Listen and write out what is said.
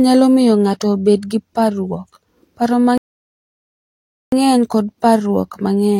nyalo miyo ng’ato obed gi parruok, paro mang’eny, kod parruok mang’eny.